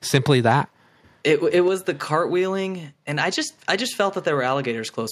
Simply that? It, it was the cartwheeling, and I just I just felt that there were alligators close